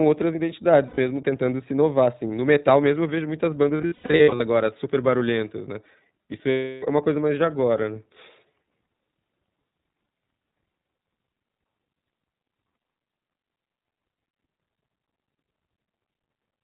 outras identidades mesmo, tentando se inovar, assim. No metal mesmo eu vejo muitas bandas extremas agora, super barulhentas, né? Isso é uma coisa mais de agora, né?